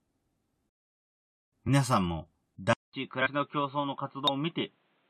皆さんも団地暮しの競争の活動を見て、